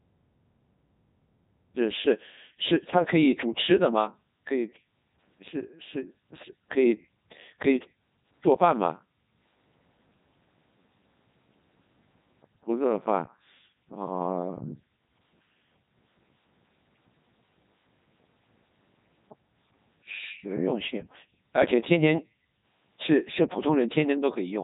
是是是，它可以煮吃的吗？可以是是是可以可以做饭吗？不做饭啊、实用性，而且天天是是普通人天天都可以用，